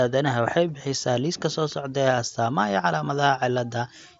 Aadanaha waxay bixisaa liiska soo socda ee astaamaha iyo calaamadaha cillada